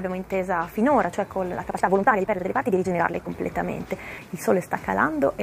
l'abbiamo intesa finora, cioè con la capacità volontaria di perdere delle parti e di rigenerarle completamente. Il sole sta calando